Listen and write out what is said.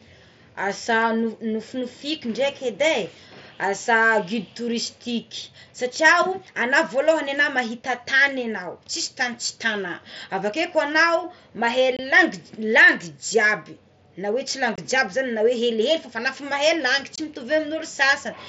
Asa nofinofiko ndraiky edy e asa gidy toristiky satria ana voalohany anao mahita tany tsisy tany tsy hitanh avakeo koa anao mahay langy langy jiaby na hoe tsy langy jiaby zany na hoe helihely na efa hoe mahay langy tsy mitovy amin' ny olo sasany